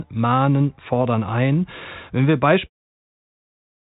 mahnen, fordern ein. Wenn wir beispielhaft auf Gotha schauen,